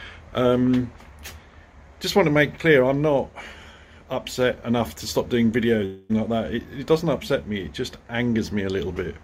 Um, just want to make clear I'm not upset enough to stop doing videos like that, it, it doesn't upset me, it just angers me a little bit,